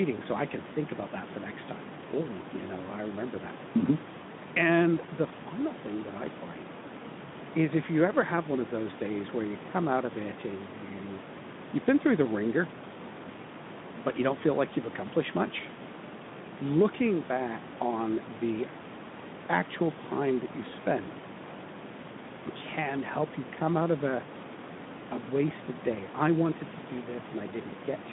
So I can think about that for next time. Oh, you know, I remember that. Mm-hmm. And the final thing that I find is if you ever have one of those days where you come out of it and you you've been through the ringer, but you don't feel like you've accomplished much, looking back on the actual time that you spent can help you come out of a a wasted day. I wanted to do this and I didn't get